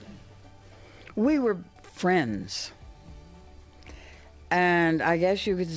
We were friends. And I guess you could